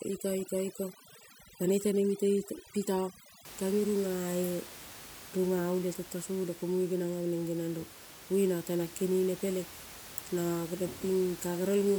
iko iko, iko bane ite ite pitong ningae nenga olial tento sole ko munge, geniong nga neng rong oinang kenene peleng nongo keniong ping kagel ngo